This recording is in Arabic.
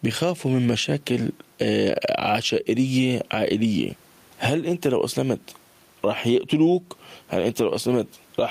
بخافوا من مشاكل آه، عشائرية عائلية هل انت لو اسلمت راح يقتلوك هل انت لو اسلمت راح